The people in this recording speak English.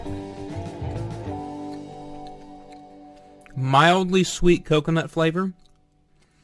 mildly sweet coconut flavor.